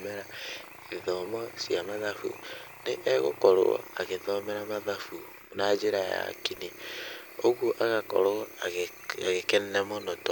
gĩthomo cia mathabu, nĩ egũkorwo agĩthomera mathabu na njĩra ya kinyi, ũguo agakorwo agĩkenera mũno